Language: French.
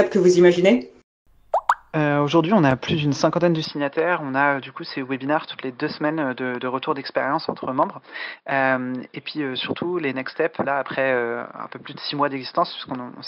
que vous imaginez euh, aujourd'hui, on a plus d'une cinquantaine de signataires. On a euh, du coup ces webinars toutes les deux semaines euh, de, retour d'expérience entre membres. et puis surtout, les next steps, là, après un peu plus de six mois d'existence, puisqu'on